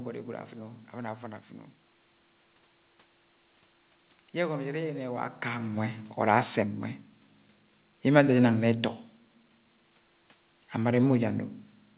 gbọgbọri je auuno abọn auono auuno yẹ ẹgọgọnọ jẹ ẹrẹ wa aka nwẹ or Asẹ nwẹ yẹ emo ada jẹ nang na ẹtọ amara emo jẹ ano